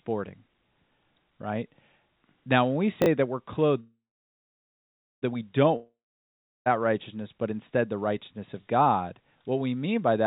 sporting right now when we say that we're clothed that we don't righteousness but instead the righteousness of god what we mean by that